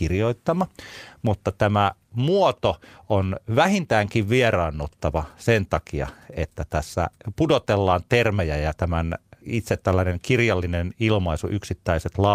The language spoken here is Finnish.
kirjoittama, mutta tämä muoto on vähintäänkin vieraannuttava sen takia, että tässä pudotellaan termejä ja tämän itse tällainen kirjallinen ilmaisu, yksittäiset